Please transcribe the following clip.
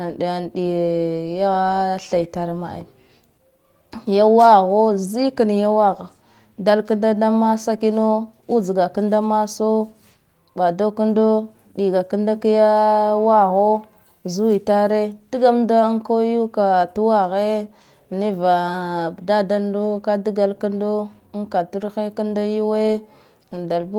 ar ɗa ɗiya tha tar ai, ya waho zikne ya waho dal kanda masa kino utsga kanda maso ɓado kando ɗiga kando kaya waho zu itare dga mda nko yuwu ka tuwa he, niva da donda ka dgak kando nkatraka kanda yuwe ndal